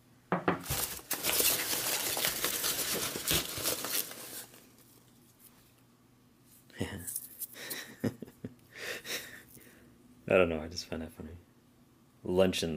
know. I just find that funny. Luncheon